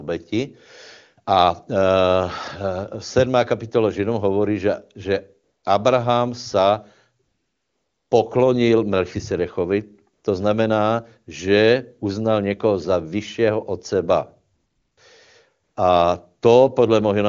obeti. A e, 7. kapitola Židom hovorí, že, že Abraham sa poklonil Melchisedechovi, to znamená, že uznal někoho za vyššího od seba. A to podle mého